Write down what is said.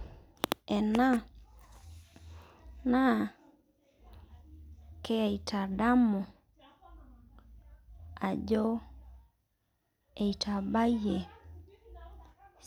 ena naa kaitadamu ajo eitabayie